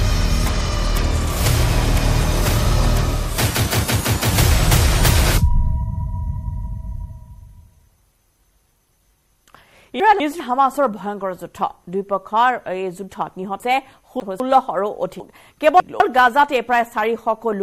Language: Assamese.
ইজৰাইল হামাছৰ ভয়ংকৰ যুদ্ধ দুয়োপক্ষৰ এই যুদ্ধত নিহত হৈছে ষোল্লশৰো অধিক লোক কেৱল গাজাতে প্ৰায় চাৰিশক